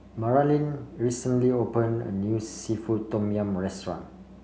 Maralyn recently opened a new seafood Tom Yum restaurant